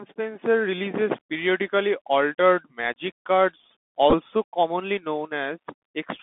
Spencer releases periodically altered Magic cards also commonly known as Extreme